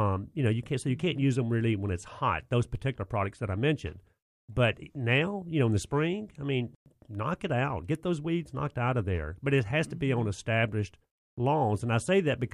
Um, you know, you can't, so you can't use them really when it's hot, those particular products that I mentioned. But now, you know, in the spring, I mean, knock it out. Get those weeds knocked out of there. But it has to be on mm-hmm. established lawns. And I say that